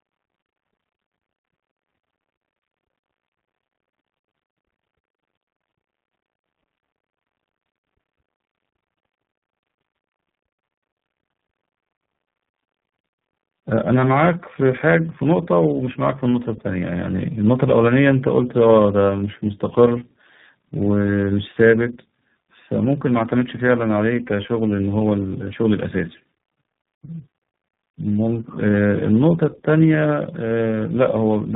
آه، انا معاك في حاجة في نقطة ومش معاك في النقطة التانية يعني النقطة الاولانية انت قلت اه ده مش مستقر ومش ثابت فممكن ما اعتمدش فعلا عليه كشغل ان هو الشغل الاساسي ممكن آه، النقطة التانية آه، لا هو ده